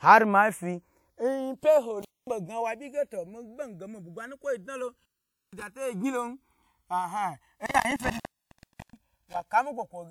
ar ma fi nyi pyeyi ho bo gna wa byi ge to mi bon ge mi bugba nukwo yi dnalo dida to gyilo aha ka mi kwo kwo